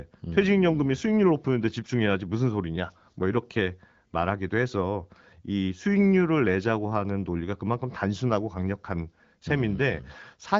퇴직연금이 수익률 높은데 집중해야지 무슨 소리냐 뭐 이렇게 말하기도 해서 이 수익률을 내자고 하는 논리가 그만큼 단순하고 강력한 셈인데 음.